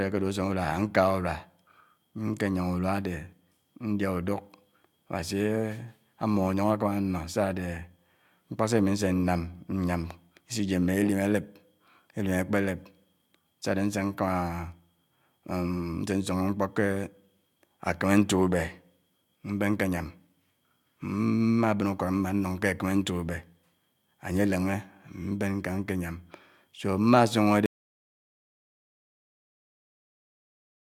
ákèdè usèn uruá nkè nyàm uruá ádè, ndiá uduk ábási ámum ényòng ákámá ánnò sià ádè mkpò sè ámi nsè nnàm nyàm isíyèmmè nè èdim álèp édim ákpè lèp sè dé nsè nkámá nsé nsóngó mkò kè ákèmè ntukubè mbèn nkè nyàm mà bèn ukòd m mà nlóng kè ákèmè ntukubè ányè álèngè mbèn nká nkè nyàm so mmá siòngó